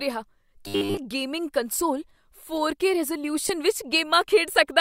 ਰਿਹਾ ਕੀ ਇਹ gaming console four K resolution ਵਿੱਚ ਗੇਮਾਂ ਖੇਡ ਸਕਦਾ